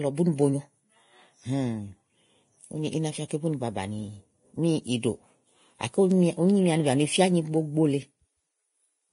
lɔ buni bonyo. Úni í ná fía ígbɔ búni ba míìɖò. gáké ùúnyimi ani bìà bèe fi ányigbogbo lèe